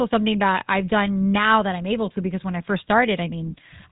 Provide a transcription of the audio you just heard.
something that I've done now that I'm able to because when I first started, I mean, I